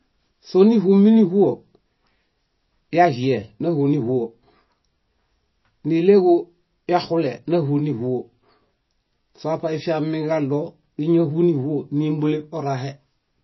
. Sónihuminiĥuo: yahie náhuniĥuo, níɭeġu yaxule náhuniĥuo, soaṗaifiamiġaɭo íñahuniĥuo nímbuleb orahe.